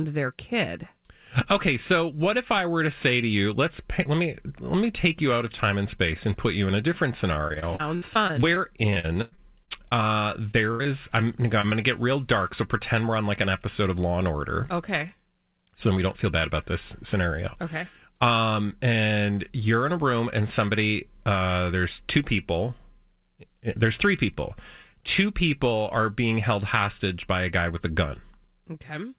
their kid. Okay, so what if I were to say to you, let's pay, let me let me take you out of time and space and put you in a different scenario. Sounds fun. Wherein uh, there is. I'm. I'm going to get real dark. So pretend we're on like an episode of Law and Order. Okay. So we don't feel bad about this scenario. Okay. Um, and you're in a room, and somebody. Uh, there's two people. There's three people. Two people are being held hostage by a guy with a gun. Okay.